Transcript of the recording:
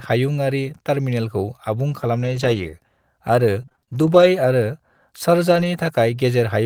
हायुंयारि टर्मिनलखौ आबुं खालामनाय जायो आरो दुबई आरो शारजाहनि थाखाय गेजेर